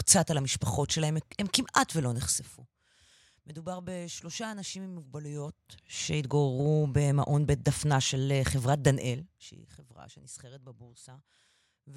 קצת על המשפחות שלהם, הם כמעט ולא נחשפו. מדובר בשלושה אנשים עם מוגבלויות שהתגוררו במעון בית דפנה של אה, חברת דנאל, שהיא חברה שנסחרת בבורסה,